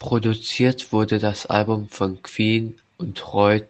Produziert wurde das Album von Queen und Roy